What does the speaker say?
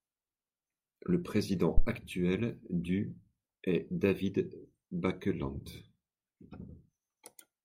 Le président actuel du est David Baeckelandt.